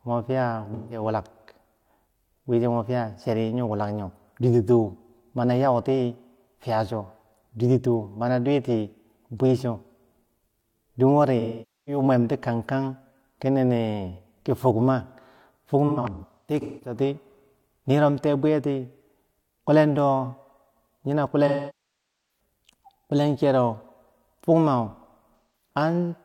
mufiyah wulak, bweche ma fiya cheri yoh wulak yoh jutiyoh mana yauti wi, fiyah cho jutiyo mana doti bwercho, don wori mwem ti kagkag ki fukma, fugma tikan cho ti nirim tai bweyoti, kulando yona kulen kulen chero fugma an